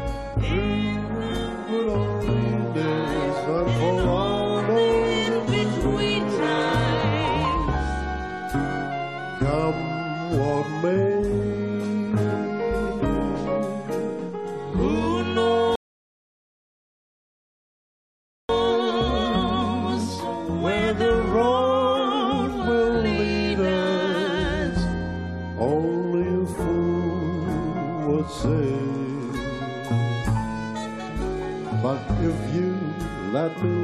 you, let me